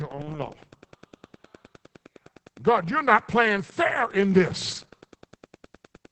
your own law. God, you're not playing fair in this.